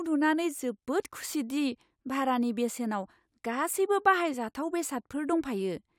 नुनानै जोबोद खुसिदि भारानि बेसेनाव गासैबो बाहायजाथाव बेसादफोर दंफायो।